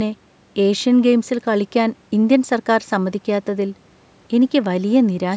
Asian ഗെയിംസിൽ കളിക്കാൻ Indian സർക്കാർ സമ്മതിക്കാത്തതിൽ എനിക്ക് വലിയ